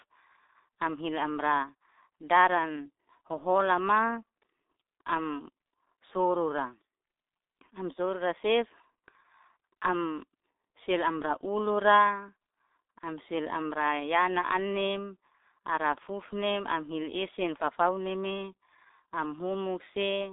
am hili amra daran hoholama am surura, am surura sef, am sel amra ulura am sel amra yana anim ara fufnem am hili esen fafaunime am humu sef,